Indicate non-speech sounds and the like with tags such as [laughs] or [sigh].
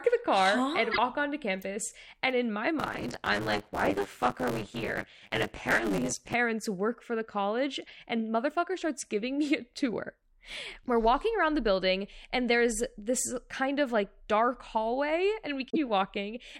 the car huh? and walk onto campus. And in my mind, I'm like, why the fuck are we here? And apparently, his parents work for the college, and motherfucker starts giving me [laughs] a tour. [laughs] We're walking around the building, and there's this kind of like dark hallway, and we walking,